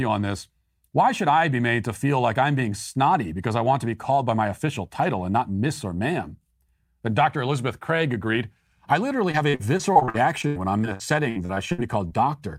you on this. Why should I be made to feel like I'm being snotty because I want to be called by my official title and not Miss or Ma'am? Then Dr. Elizabeth Craig agreed, I literally have a visceral reaction when I'm in a setting that I should be called doctor